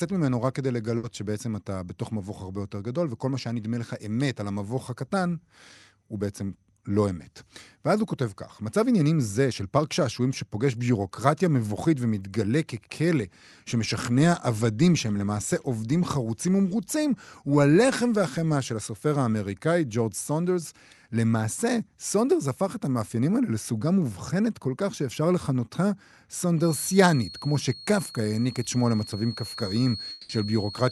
ממנו רק כדי לגלות שבעצם אתה בתוך מבוך הרבה יותר גדול, וכל מה שהיה נדמה לך אמת על המבוך הקטן, הוא בעצם לא אמת. ואז הוא כותב כך: מצב עניינים זה של פארק שעשועים שפוגש ביורוקרטיה מבוכית ומתגלה ככלא שמשכנע עבדים שהם למעשה עובדים חרוצים ומרוצים, הוא הלחם והחמאה של הסופר האמריקאי ג'ורג' סונדרס. למעשה, סונדרס הפך את המאפיינים האלה לסוגה מובחנת כל כך שאפשר לכנותה סונדרסיאנית, כמו שקפקא העניק את שמו למצבים קפקאיים של ביורוקרטיה